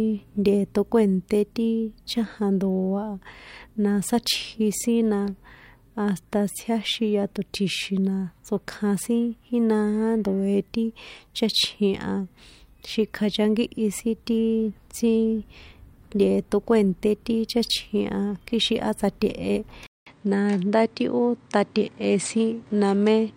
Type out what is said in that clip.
nte̱to kuènṭé ti chájan ndoa a, na sátji sin na, hasta tsjiáxin yatotji̱xin na tsokjan sin inaá ndoe ti cháchjin a, xikjanchankíhi sin ti sin, nte̱to kuènṭé ti cháchjin a kixin á tsjate̱he na nda ti ó tate̱he sin namé